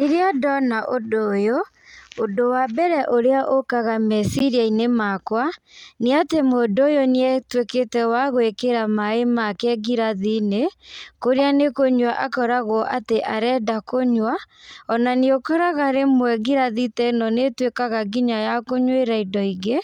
Rĩrĩa ndona ũndũ ũyũ, ũndũ wa mbere ũrĩa ũkaga meciriainĩ makwa, nĩatĩ mũndũ ũyũ nĩatuĩkĩte wa gwĩkĩra maĩ make ngirathinĩ, kũrĩa nĩkũnyua akoragwo atĩ arenda kũnywa, ona nĩũkoraga rĩmwe ngirathi ta ĩno nĩtuĩkaga nginya ya kũnyuĩra indo ingĩ,